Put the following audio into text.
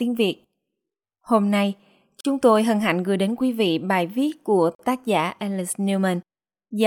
tiếng Việt. Hôm nay, chúng tôi hân hạnh gửi đến quý vị bài viết của tác giả Alice Newman do